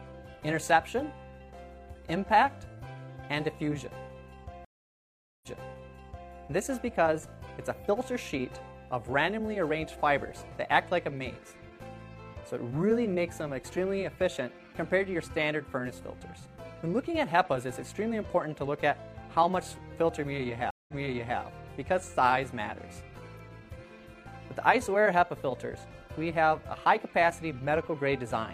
interception, impact, and diffusion. This is because it's a filter sheet of randomly arranged fibers that act like a maze so it really makes them extremely efficient compared to your standard furnace filters. When looking at HEPAs, it's extremely important to look at how much filter media you have, because size matters. With the ISO-Aire HEPA filters, we have a high capacity medical grade design.